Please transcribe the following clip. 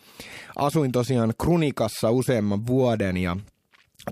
asuin tosiaan Krunikassa useamman vuoden ja